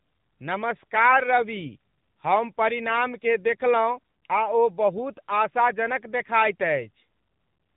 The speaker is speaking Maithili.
नमस्कार रवि, हम परिणामकेँ देखलहुँ आ ओ बहुत आशाजनक देखाइत अछि।